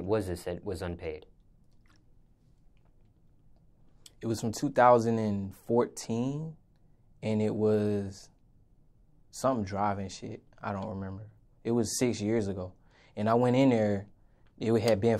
was this that was unpaid? It was from 2014, and it was some driving shit. I don't remember. It was six years ago, and I went in there. It had been